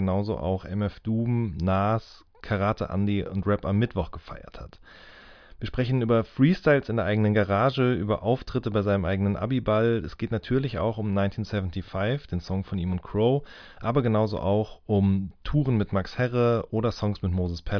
genauso auch MF Doom, Nas, Karate Andy und Rap am Mittwoch gefeiert hat. Wir sprechen über Freestyles in der eigenen Garage, über Auftritte bei seinem eigenen Abiball. Es geht natürlich auch um 1975, den Song von ihm und Crow, aber genauso auch um Touren mit Max Herre oder Songs mit Moses